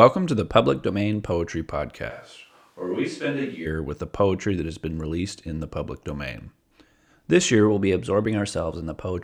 Welcome to the Public Domain Poetry Podcast, where we spend a year with the poetry that has been released in the public domain. This year, we'll be absorbing ourselves in the poetry